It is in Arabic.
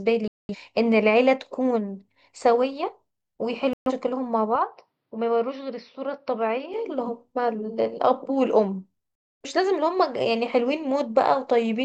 لي ان العيله تكون سويه ويحلوا مشاكلهم مع بعض وما يوروش غير الصوره الطبيعيه اللي هم ال- الاب والام مش لازم اللي هم يعني حلوين موت بقى وطيبين